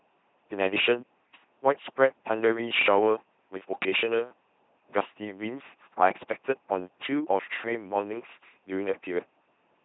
in addition widespread thundery showers with occasional gusty winds are expected on two or three mornings during that period